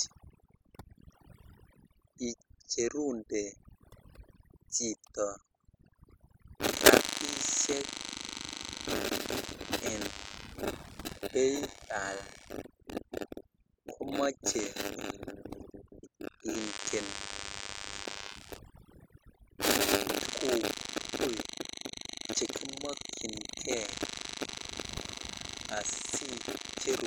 icherundet chito rapisiek en paypal komoche itinye tuguk tugul chekimokyingee asiicheru